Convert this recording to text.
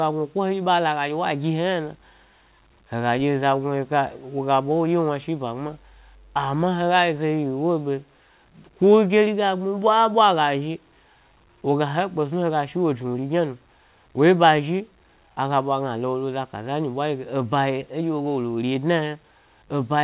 ga gnu he ko he zhiɓa laga wa gi he yna na hega ɗye eza go he ka woga ɓwa wodye wna shi ba gbma. Amna hega zo yiyi ewo ɓe ko gyeri ga gbni ɓwa ɓwa ga zhi woga he kpe snun hega shi wo zhniwnmi gyna no, wo zhi ɓa zhi aga bwa gna a lawo lo za ka za nyi ɓwari ge eba yo eɗye woga be re dna yna eba